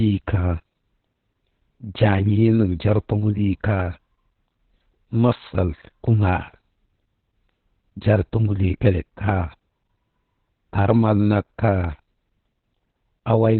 kaa, jan̰ii nun jartuŋulii kaa mafsal kuŋaal jartuŋulii kelek kaa tarmal nak kaa, away